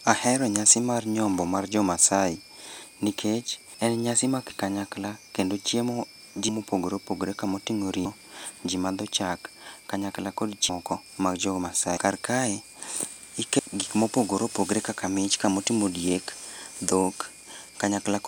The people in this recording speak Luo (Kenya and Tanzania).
Ahero nyasi mar nyombo mar jo maasai. Nikech, en nyasi makelo jii kanyakla kendo chiemo jii mopogre opogre kamoting'o ring'o, jii madho chak, kanyakla kod mamoko mag jo maasai. Kar kae, ikelo gik mopogore opogre kaka mich, kamoting'o diek, dhok, kanyakla